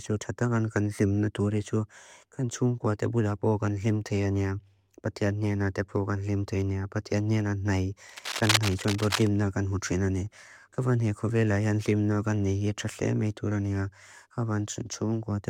hizu, txátá kan kan limna tóri isú, kan txún wá tebula abógan limn txéaniya, patéa níana tepo kan limn txéaniya, patéa níana nái, kan nái isú anbor limna kan hóté anáni. K'avá hín hé hiko vela hian limna kan hí atxalé meitúrani á, k'avá txún txún wá